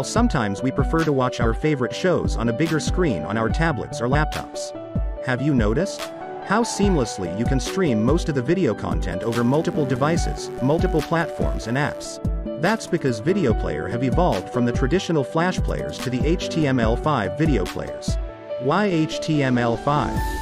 sometimes we prefer to watch our favorite shows on a bigger screen on our tablets or laptops. Have you noticed? How seamlessly you can stream most of the video content over multiple devices, multiple platforms and apps. That's because video player have evolved from the traditional flash players to the HTML5 video players. YHTML5